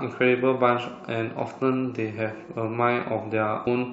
incredible bunch and often they have a mind of their own